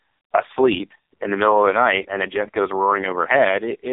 asleep in the middle of the night and a jet goes roaring overhead, it, it